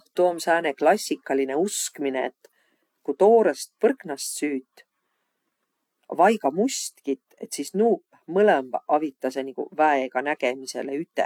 tuu om sääne klassikalinõ uskminõ, et ku toorõst põrknast süüt vai ka must'kit, et sis nuuq mõlõmbaq avitasõq niguq väega nägemisele üteh.